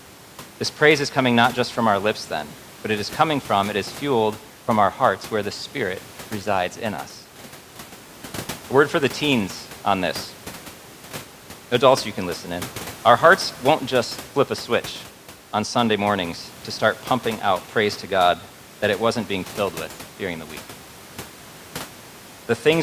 This praise is coming not just from our lips, then, but it is coming from, it is fueled from our hearts where the Spirit resides in us. A word for the teens on this. Adults, you can listen in. Our hearts won't just flip a switch on Sunday mornings to start pumping out praise to God that it wasn't being filled with during the week. The things